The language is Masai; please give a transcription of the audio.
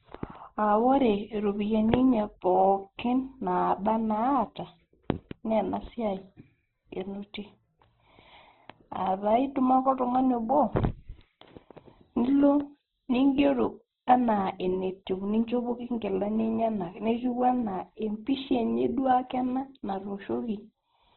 ah ore iropiyiani enye pookin naba naata, nenasiai enotie. Ataa idumu ake oltung'ani obo, nilo nigeru enaa enetiu ninchopoki nkilani enyanak, netiu enaa empisha enye duo ake ena natooshoki,